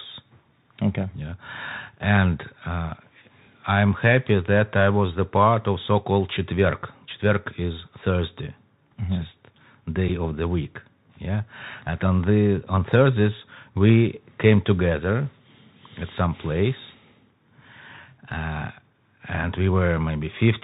Okay. Yeah, and uh, I'm happy that I was the part of so-called Четверг. Четверг is Thursday, mm-hmm. just day of the week. Yeah, and on the on Thursdays we came together at some place, uh, and we were maybe fifteen,